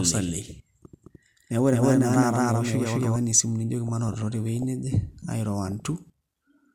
isalei naa ore naa ine taata naa aioshoki ake oltung'ani esimu nijoki manototo tewuei neje airo one, two